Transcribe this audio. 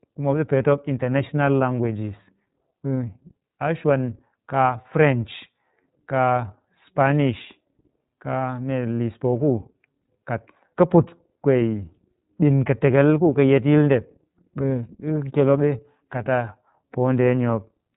ku mop ɗi peet mop international languages. Ɓe a shwan kaa french, kaa spanish, kaa mee liis poo ku kat ka put kwee ɓin kɨtekel ku ka yet yil nde, ɓe ɗika kyel mop ɗi kat a poo ndeeni mop